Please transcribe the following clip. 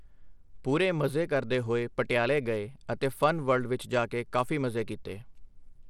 ਪੂਰੇ ਮਜ਼ੇ ਕਰਦੇ ਹੋਏ ਪਟਿਆਲੇ ਗਏ ਅਤੇ ਫਨ ਵਰਲਡ ਵਿਚ ਜਾ ਕੇ ਕਾਫੀ ਮਜ਼ੇ ਕੀਤੇ।